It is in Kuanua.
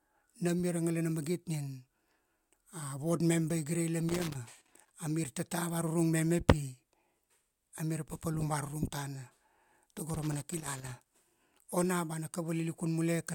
Nam ia ra ngalana magit nin, a ward member i girailamia ma, amir tata varurung meme pi, amira papalum varurung tana. Tago ra mana kilala, ona ba na kava lilikun mule